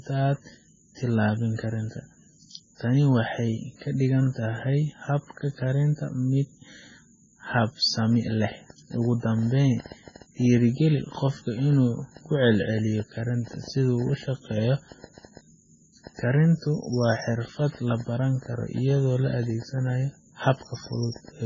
aan la bilaabin karinta. Tani waxay ka dhigeysaa habka karinta mid habsami leh. Ugu dambeyn, dhiirrigeli qofka inuu ku celceliyo karinta. Sida uu sheegay, karintu waa xirfad la baran karo iyadoo la adeegsanayo habab fudud iyo